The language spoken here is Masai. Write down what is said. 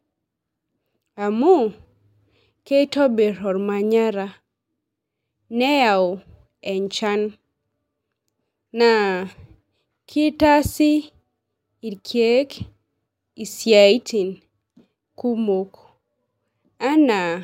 amu kitobir ormanyara. Neyau enchan naa kitasi irkeek isiatin kumok enaa